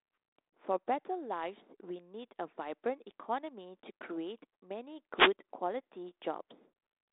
for better lives we need a vibrant economy to create many good quality jobs